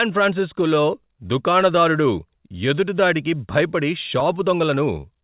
ఫ్రాన్సిస్కోలో దుకాణదారుడు ఎదురుదాడికి భయపడి షాపు దొంగలను